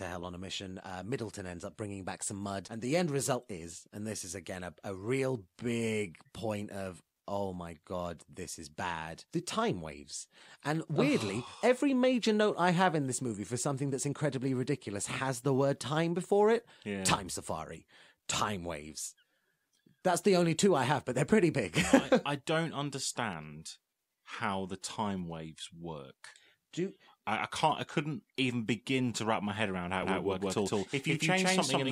hell on a mission. Uh, Middleton ends up bringing back some mud, and the end result is, and this is again a, a real big point of oh my god, this is bad. The time waves. And weirdly, every major note I have in this movie for something that's incredibly ridiculous has the word time before it. Yeah. Time safari, time waves. That's the only two I have, but they're pretty big. I, I, don't understand how the time waves work. Do I, I can't I couldn't even begin to wrap my head around how it would work at all. If you change something in the